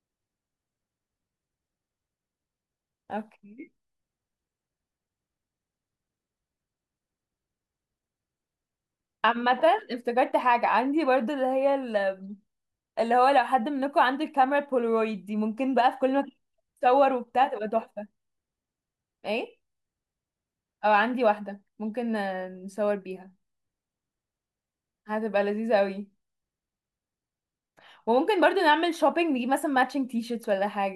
اوكي عامة افتكرت حاجة عندي برضو اللي هي ال- اللي هو لو حد منكم عنده الكاميرا البولارويد دي ممكن بقى في كل مكان تصور وبتاع تبقى تحفة ايه او عندي واحدة ممكن آه، نصور بيها هتبقى لذيذة قوي وممكن برضو نعمل شوبينج نجيب مثلا ماتشنج تي شيرتس ولا حاجة